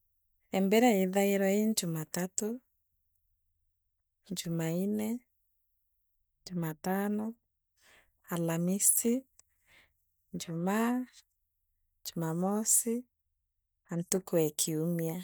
eembere ethairwa ii njumatatu, njumaine. njumatano, alamisi, njumaa, njumamosi na ntuku ee kiumia.